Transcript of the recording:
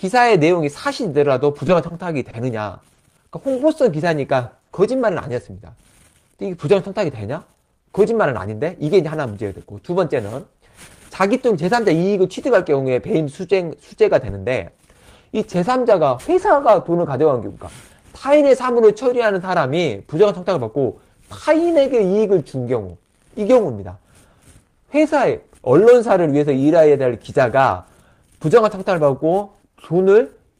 기사의 내용이 사실이더라도 부정한 청탁이 되느냐? 그러니까 홍보성 기사니까 거짓말은 아니었습니다. 이게 부정한 청탁이 되냐? 거짓말은 아닌데 이게 이제 하나 문제가 됐고 두 번째는 자기 또는 제3자 이익을 취득할 경우에 배임 수쟁, 수재가 되는데 이 제3자가 회사가 돈을 가져간 경우니까 그러니까 타인의 사물을 처리하는 사람이 부정한 청탁을 받고 타인에게 이익을 준 경우 이 경우입니다. 회사에 언론사를 위해서 일해야 될 기자가 부정한 청탁을 받고 돈을